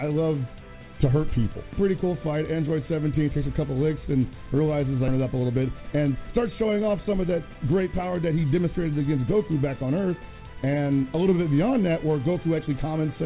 I love to hurt people. Pretty cool fight. Android 17 takes a couple licks and realizes like, it up a little bit and starts showing off some of that great power that he demonstrated against Goku back on Earth. And a little bit beyond that, where Goku actually comments